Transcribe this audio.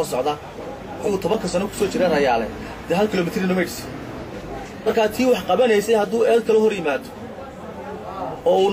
soo socda uu tobanka sano ku soo jiray rayaale dee hal kilomitr inoma dhisi markaa tii wax qabanaysay hadduu eed kala hor yimaado oo uu